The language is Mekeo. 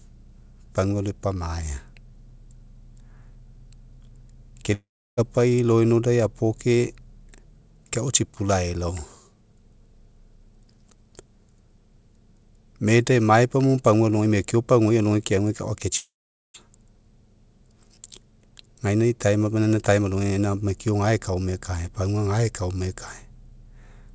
pagua alo epamaea. Kelele kekapai law and order eapoke kai ao tsipula aelao. Murder emae paumamo pagua alogai mekeo paguai alogai keagu kai Gainai time gaina time alogai mekeo ga eka oma ekae,